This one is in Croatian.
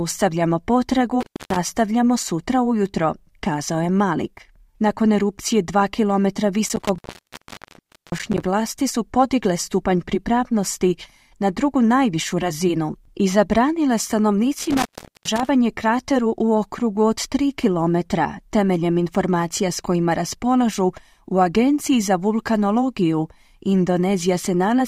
Zaustavljamo potragu nastavljamo sutra ujutro, kazao je Malik. Nakon erupcije dva kilometra visokog vlasti su podigle stupanj pripravnosti na drugu najvišu razinu i zabranila stanovnicima približavanje krateru u okrugu od 3 km, temeljem informacija s kojima raspolažu u Agenciji za vulkanologiju. Indonezija se nalazi